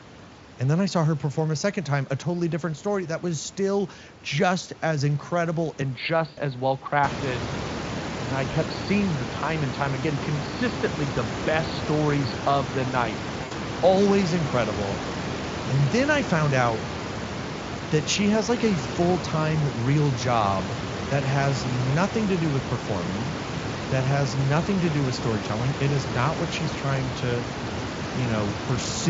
And then I saw her perform a second time, a totally different story that was still just as incredible and just as well crafted. And I kept seeing her time and time again, consistently the best stories of the night, always incredible. And then I found out that she has like a full time real job that has nothing to do with performing, that has nothing to do with storytelling. It is not what she's trying to you know, pursue